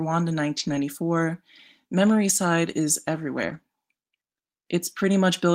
Rwanda in 1994, memoricide is everywhere. It's pretty much built